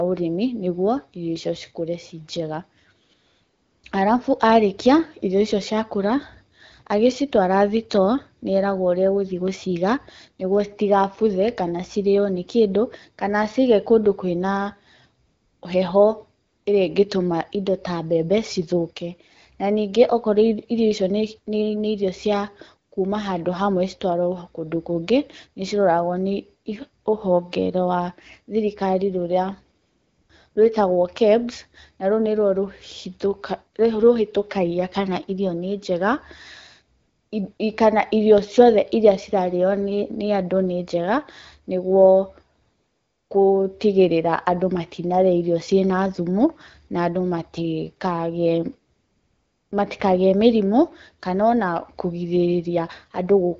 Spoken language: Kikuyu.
ũrĩmi nĩguo irio icio cikũre ciĩ njega. Alafu arĩkia, irio icio cirakũra agĩcitwara thitoo nĩeragwo ũrĩa egũthiĩ gũciga, nĩguo citigabuthe kana cirĩo nĩ kĩndũ, kana acige kũndũ kwina heho ĩrĩa ĩngĩtũma indo ta mbembe cithũke. Na ningĩ okorwo irio icio ni irio cia kuma handũ hamwe citwarwo kũndũ kũngĩ, ni ciroragwo nĩ rũhonge rwa thirikari rũrĩa rwĩtagwo KEBS, na rũu nĩruo rũhĩtũkagia kana irio nĩ njega kana irio ciothe iria cirarĩo ni andũ nĩ njega, nĩguo gũtigĩrĩra andũ matinarĩa irio ciĩ na thumu, na andũ matikagĩe mĩrimu, kana ona kũgirĩrĩria andũ